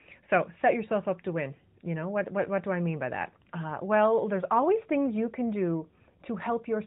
So set yourself up to win. You know what what what do I mean by that? Uh, well, there's always things you can do to help